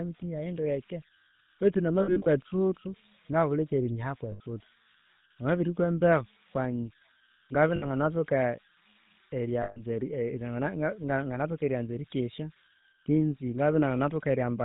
eblangiti yayi ndeke beitu ngamabirikwa ethuthu, ngabulha ekyerihinyiha kwe thuthu. Ngama birikwa embeho, ngabya inganganathoka erikesya kwinzi ngabya inganganthoka eriambalha